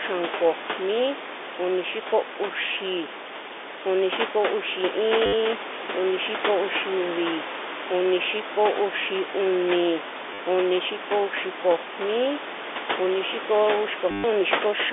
xia'un komi unixiko uxi, unixiko uxi iin, unixiko uxiuvi, unixiko uxiuni, unixiko uxi komi, unixiko uxi komi, unixiko